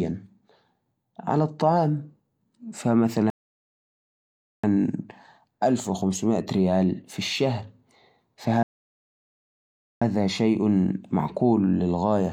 على الطعام إسبوعياً. وهذا يعني تقريباً من ثمان ميه إلى الف وميتين ريال شهرياً. طبعاً، المبلغ يختلف حسب العادات الغذائية والمكان.